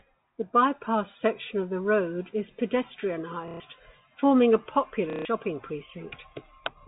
The bypassed section of the road is pedestrianised, forming a popular shopping precinct.